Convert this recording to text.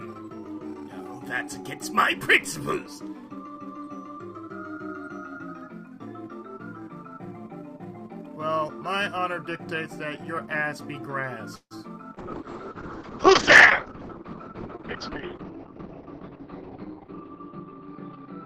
No, that's against my principles! honor dictates that your ass be grass. Who's there? It's me.